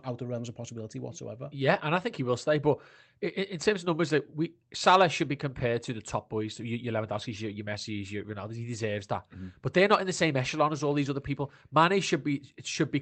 out of realms of possibility whatsoever. Yeah, and I think he will stay. But in terms of numbers, that we Salah should be compared to the top boys, so your, Lewandowski, your, your Messi's, your Ronaldo. He deserves that, mm-hmm. but they're not in the same echelon as all these other people. Mane should be should be